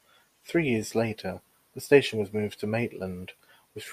Three years later, the station was moved to Maitland, with